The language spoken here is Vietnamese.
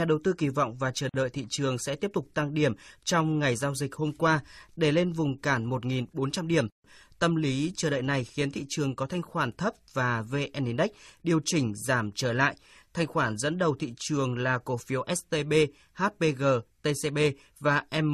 đầu tư kỳ vọng và chờ đợi thị trường sẽ tiếp tục tăng điểm trong ngày giao dịch hôm qua để lên vùng cản 1.400 điểm. Tâm lý chờ đợi này khiến thị trường có thanh khoản thấp và VN Index điều chỉnh giảm trở lại. Thanh khoản dẫn đầu thị trường là cổ phiếu STB, HPG, TCB và